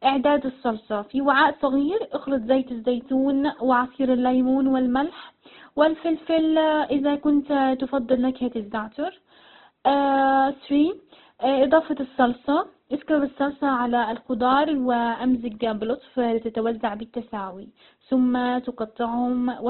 اعداد الصلصة، في وعاء صغير اخلط زيت الزيتون وعصير الليمون والملح والفلفل ، ازا كنت تفضل نكهة الزعتر. سري اضافة الصلصة، اسكب الصلصة على الخضار وامزج بلطف لتتوزع بالتساوي ثم تقطعهم